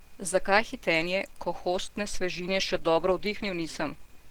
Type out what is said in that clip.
Zakaj hitenje, ko hostne svežine še dobro vdihnil nisem?